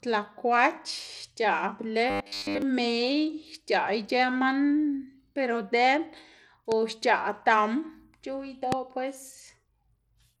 tlacoah xc̲h̲aꞌ belëkxe mey xc̲h̲aꞌ ic̲h̲ë man pero dën o xc̲h̲aꞌ dam c̲h̲ow idoꞌ pues.